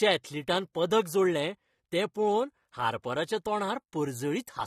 ऍथलिटान पदक जोडलें तें पळोवन हार्पराच्या तोंडार परजळीत